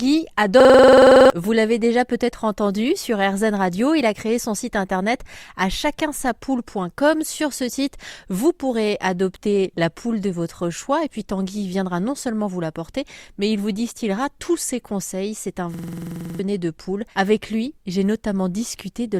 Tanguy adore Vous l'avez déjà peut-être entendu sur RZN Radio. Il a créé son site internet à chacunsapoule.com. Sur ce site, vous pourrez adopter la poule de votre choix. Et puis Tanguy viendra non seulement vous la porter, mais il vous distillera tous ses conseils. C'est un passionné de poules. Avec lui, j'ai notamment discuté de